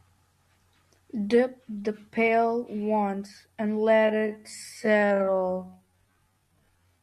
Dip the pail once and let it settle.